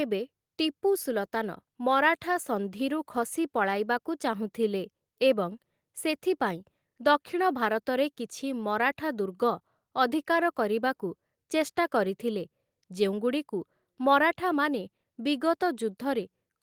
ତେବେ ଟିପୁ ସୁଲତାନ ମରାଠା ସନ୍ଧିରୁ ଖସି ପଳାଇବାକୁ ଚାହୁଁଥିଲେ ଏବଂ ସେଥିପାଇଁ ଦକ୍ଷିଣ ଭାରତରେ କିଛି ମରାଠା ଦୁର୍ଗ ଅଧିକାର କରିବାକୁ ଚେଷ୍ଟା କରିଥିଲେ, ଯେଉଁଗୁଡ଼ିକୁ ମରାଠାମାନେ ବିଗତ ଯୁଦ୍ଧରେ